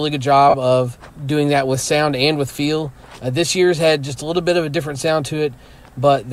good job of doing that with sound and with feel. Uh, this year's had just a little bit of a different sound to it, but